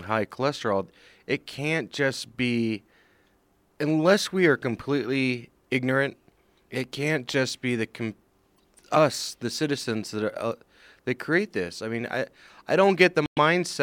high cholesterol, it can't just be, unless we are completely ignorant, it can't just be the com- us, the citizens that are, uh, that create this. I mean, I I don't get the mindset